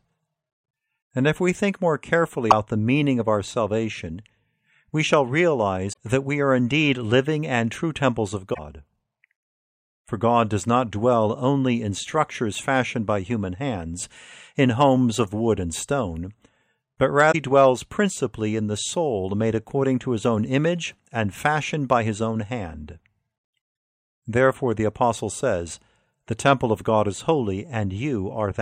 And if we think more carefully about the meaning of our salvation, we shall realize that we are indeed living and true temples of God. For God does not dwell only in structures fashioned by human hands, in homes of wood and stone, but rather he dwells principally in the soul made according to his own image and fashioned by his own hand. Therefore the Apostle says, The temple of God is holy, and you are